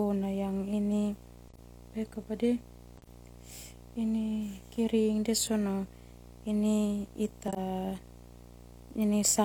lona yang ini ini kering ndia sona ita